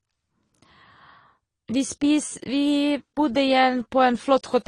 vi spis Vi bodde i en på en flott